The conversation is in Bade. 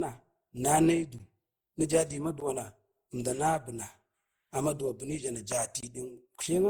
na, nanai du nijade maduwa na umdau abina na jati nek uktle